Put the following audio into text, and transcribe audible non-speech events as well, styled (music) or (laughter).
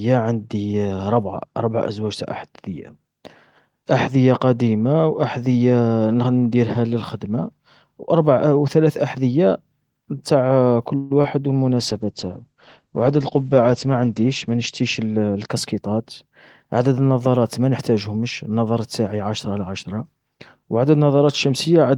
عندي ربعة ربع ازواج تا احذية، احذية قديمة و احذية (hesitation) نغ-نديرها للخدمة، و اربع و ثلاث احذية تاع (hesitation) كل واحد و مناسبة تاعو. و عدد القبعات ما عنديش ما نشتيش (hesitation) الكسكيطات، عدد النظارات ما نحتاجهمش، النظر تاعي عشرة على عشرة. وعدد النظارات الشمسية